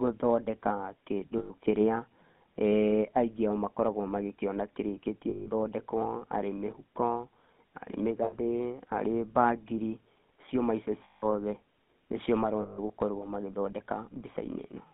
gũthondeka kĩndũ kĩrĩa aingĩ ao makoragũo magĩkĩona kĩrĩkĩtie gũthondekwo. Arĩ mĩhuko, arĩ mĩgathĩ, arĩ bangiri, ciũma icio ciothe nĩcio maronio gũkorwo magĩthondeka mbica-inĩ ĩno.